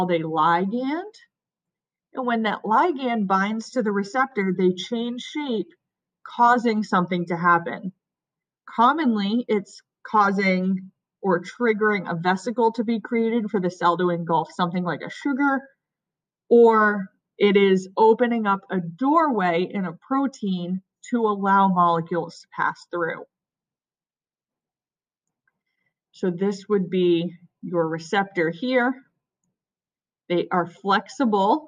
a ligand, and when that ligand binds to the receptor, they change shape, causing something to happen. Commonly, it's causing or triggering a vesicle to be created for the cell to engulf something like a sugar, or it is opening up a doorway in a protein to allow molecules to pass through. So, this would be your receptor here. They are flexible